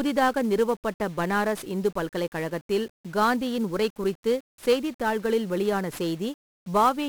புதிதாக நிறுவப்பட்ட பனாரஸ் இந்து பல்கலைக்கழகத்தில் காந்தியின் உரை குறித்து செய்தித்தாள்களில் வெளியான செய்தி பாவேயின்